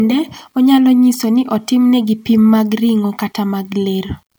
Bende, onyalo nyiso ni otimnegi pim mag ring'o kata mag ler.